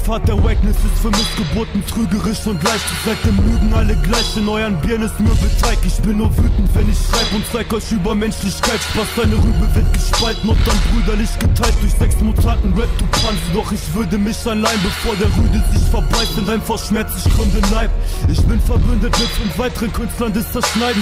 Pfad der Wackness ist für Missgeburten trügerisch und leicht Ihr seid im Lügen alle gleich, in euren Bieren ist Mürbeteig Ich bin nur wütend, wenn ich schreib und zeig euch Übermenschlichkeit Spaß, deine Rübe wird gespalten und dann brüderlich geteilt Durch sechs Mutanten Rap, du Panzer Doch ich würde mich allein, bevor der Rüde sich verbeißt In deinem Verschmerz, ich gründe Leib Ich bin verbündet mit und weiteren Künstlern des Zerschneidens